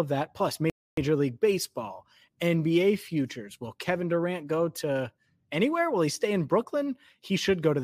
of that plus Major League Baseball, NBA futures. Will Kevin Durant go to anywhere? Will he stay in Brooklyn? He should go to the